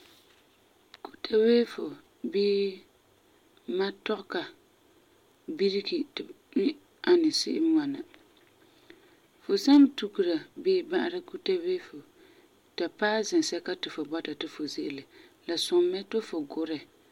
Kuta weefo bii matɔka biregi n ani se'em n ŋwana: Fu san tukera bii bã'ara kuta weefo ta paɛ zɛsɛka ti fu yeti fu ze'ele la, la sum mɛ ti fu gurɛ